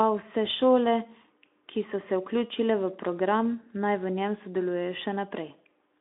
vse šole, ki so se vključile v program, naj v njem sodelujejo še naprej.